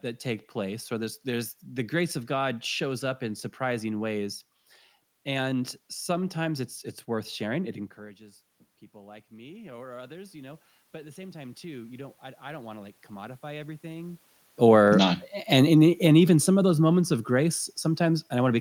that take place or there's there's the grace of god shows up in surprising ways and sometimes it's it's worth sharing it encourages people like me or others you know but at the same time too you don't i, I don't want to like commodify everything or no. and, and and even some of those moments of grace sometimes and i want to be